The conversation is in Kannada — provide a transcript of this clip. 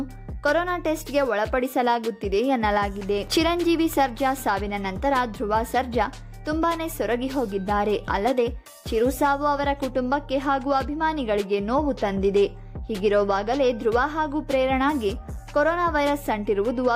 ಕೊರೋನಾ ಟೆಸ್ಟ್ಗೆ ಒಳಪಡಿಸಲಾಗುತ್ತಿದೆ ಎನ್ನಲಾಗಿದೆ ಚಿರಂಜೀವಿ ಸರ್ಜಾ ಸಾವಿನ ನಂತರ ಧ್ರುವ ಸರ್ಜಾ ತುಂಬಾನೇ ಸೊರಗಿ ಹೋಗಿದ್ದಾರೆ ಅಲ್ಲದೆ ಚಿರು ಸಾವು ಅವರ ಕುಟುಂಬಕ್ಕೆ ಹಾಗೂ ಅಭಿಮಾನಿಗಳಿಗೆ ನೋವು ತಂದಿದೆ ಹೀಗಿರುವಾಗಲೇ ಧ್ರುವ ಹಾಗೂ ಪ್ರೇರಣಾಗೆ ಕೊರೋನಾ ವೈರಸ್ ಅಂಟಿರುವುದು